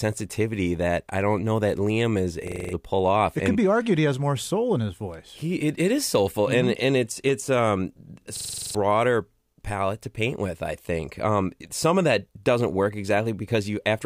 sensitivity that I don't know that Liam is to pull off. It and could be argued he has more soul in his voice. He it, it is soulful, mm-hmm. and and it's it's um sort broader palette to paint with. I think um, some of that doesn't work exactly because you, after